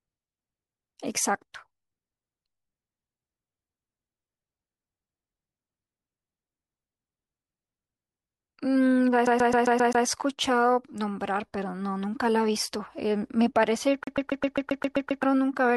Exacto. Mm, la he escuchado nombrar, pero no, nunca la he visto. Eh, me parece raro nunca